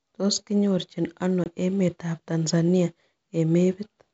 Tos' kinyorjin ano emetap Tanzania eng' mepit